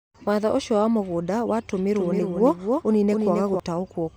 Watho ũcio wa mĩgũnda watũmirũo nĩguo ũniine kwaga gũtaũkĩrũo